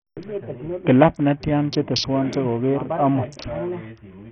Kilab netya cheteswa chegogeer amut